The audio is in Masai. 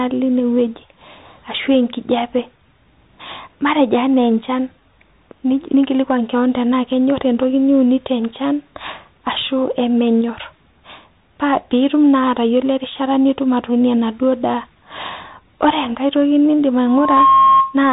linewueji ashu enkijape. Matejo enaa enchan, ninkilikwan keon enaa kenyorr entoki niunito enchan ashu emenyorr piitum naa atayiolo erishata piitum atuunie enaduo daa. Ore enkae toki niindim aing'ura naa